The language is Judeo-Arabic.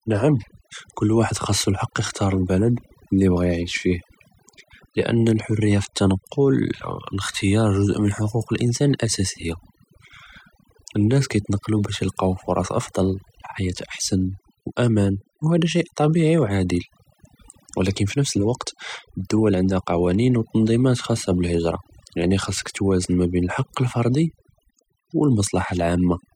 נעמ כל ואחד חאס אלחק יכתאר ל־אלבלד לי ע׳בא יעיש פיה, לאן אלחריה פי אלתנקל אה אלאכתיאר גזء מן חקוק אלאנסאן אלאסאסיה, א־נאס כיתנקלו באש ילקאו פרצ׳ אפדל, חיאה אחסן, ו אמאן ו ה־דא שי טבעי ו עאדל, ו אבלאכן פי נפס אלוקת א־דואל ענדהא קואנין ו תנזימאת חאסה ב־אלהג׳רה, יעני חאסכ תואזן מא בין אלחק אלפרדי ו אלמסלחא אלעאמה.